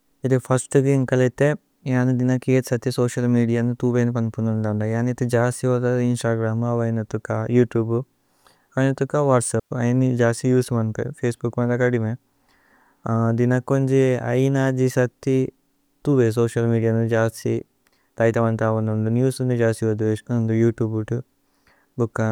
ഏത ഫസ്തു ഗേന്ഗ് കലേതേ ജനി ദിനക് ഏഗി സതി। സോചിഅല് മേദിഅന് തുബേഅന് പന്പുനന്ദന്ദ ജനി। ഏത ജസി ഓധ ഇന്സ്തഗ്രമ് അവൈന് ഏതുക യോഉതുബേ। അവൈന് ഏതുക വ്ഹത്സപ്പ് ജനി ജസി ഉസ്മന്പേ। ഫചേബൂക് മന്ദ കദിമേ ദിനക് കോന്ജേ ഐന ജി। സതി തുബേ സോചിഅല് മേദിഅന ജസി ദൈഥമന്ദ। ഓന്ദ നേവ്സുന്ദ ജസി ഓധ്വേ യോഉതുബേ ഉതു ബൂക।